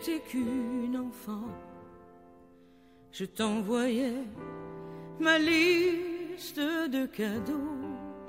qu'une enfant. Je t'envoyais ma liste de cadeaux.